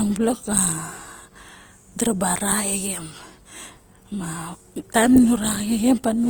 nung diraba ra exem ma taem nu ra exem panung